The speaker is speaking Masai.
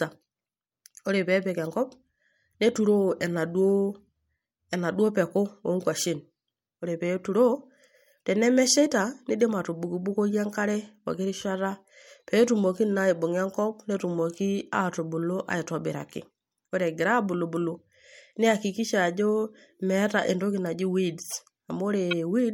Ore pee epik enkop, neturoo enaduo peko oo nkwashen. Ore pee eturoo, tenemeshaita, neidim atubukbukoki enkare pooki rishata pee etumoki naa aibung'a enkop, pee etumoki aibung'a enkop pee etumoki atubulu aitobiraki , ore egira abulubulu ,niakikisha ajo meata entoki naji weeds . Amu ore entoki naji weeds